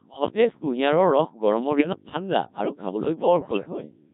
সতেজ কুঁহিয়াৰৰ ৰস গৰমৰ দিনত ঠাণ্ডা আৰু খাবলৈ বৰ সোৱাদ হয়।